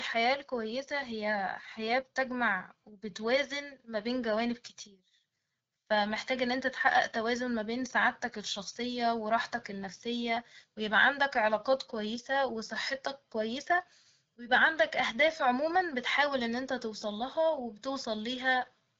الحياة الكويسة هي حياة بتجمع وبتوازن ما بين جوانب كتير فمحتاج إن انت تحقق توازن ما بين سعادتك الشخصية و راحتك النفسية ويبقى عندك علاقات كويسة وصحتك كويسة ويبقى عندك أهداف عموما بتحاول إن انت توصلها وبتوصل ليها